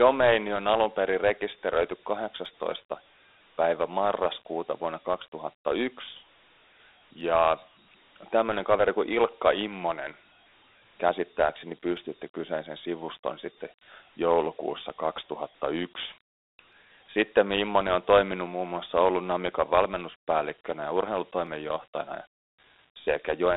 domaini on alun perin rekisteröity 18. päivä marraskuuta vuonna 2001. Ja tämmöinen kaveri kuin Ilkka Immonen käsittääkseni pystytti kyseisen sivuston sitten joulukuussa 2001. Sitten Immonen on toiminut muun muassa Oulun Namikan valmennuspäällikkönä ja urheilutoimenjohtajana sekä Joensuun